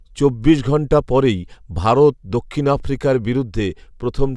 চব্বিশ ঘন্টা পরেই ভারত দক্ষিণ আফ্রিকার বিরুদ্ধে প্ৰথম